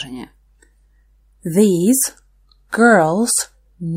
предложение. These girls